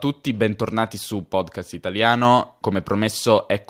tutti, bentornati su Podcast Italiano. Come promesso, ecco